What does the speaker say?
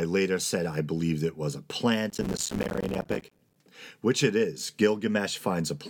later said I believed it was a plant in the Sumerian epic, which it is. Gilgamesh finds a